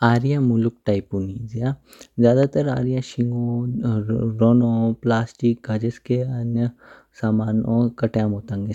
आरियैन मुलुक टाइप ऊ निज्य, ज्यादा तर आरियैन शिनू, रोनू, प्लास्टिक ह्जेसके अनया सामानो क्तयामो तांगस